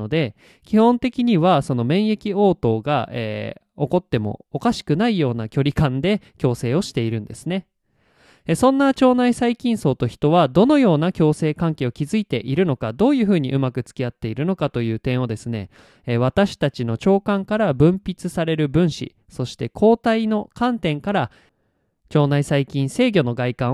ので基本的にはその免疫応答が、えー、起こってもおかしくないような距離感で共生をしているんですね。そんな腸内細菌層と人はどのような共生関係を築いているのかどういうふうにうまく付き合っているのかという点をですね私たちの腸管から分泌される分子そして抗体の観点から腸内細菌制御の外観